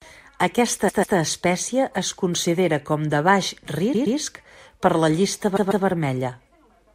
Aquesta espècie es considera com de Baix Risc per la Llista Vermella.